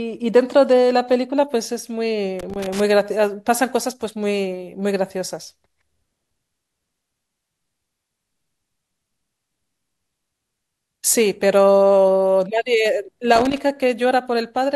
y dentro de la película, pues es muy, muy, muy gracia- pasan cosas pues muy, muy graciosas. Sí, pero nadie- la única que llora por el padre